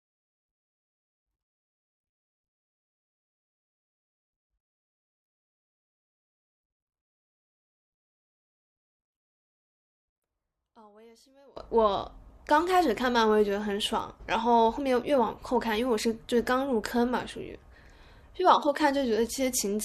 哦，我也是因为我我刚开始看漫威觉得很爽，然后后面越往后看，因为我是就是刚入坑嘛，属于，越往后看就觉得这些情